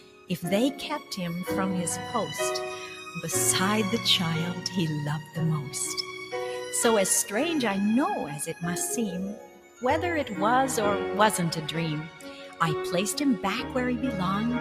if they kept him from his post beside the child he loved the most. So, as strange I know as it must seem, whether it was or wasn't a dream, I placed him back where he belonged